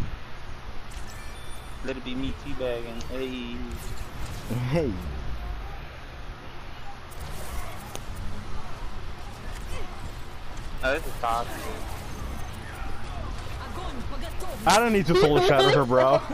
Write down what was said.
Let it be me teabagging. Hey. Hey. Oh, this is I don't need to solar shatter her, bro.